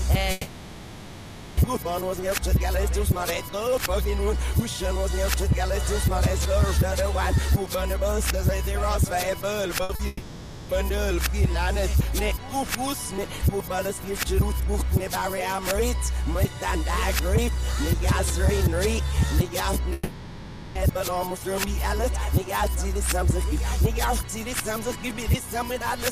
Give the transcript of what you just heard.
É Ufa nos meus chutes que ela estou smarete No fucking moon Puxa nos meus chutes que ela estou smarete No shut a one Ufa no monsters é de rosa É bolo, bovila Ufa no lupila Net, net, ufus Net, ufa no skif chirut Uf, ne barre amrit Maitan da grip Nigga serene reek Nigga ass But almost through me Alice Nigga see this something Nigga see this something give me this time and I listen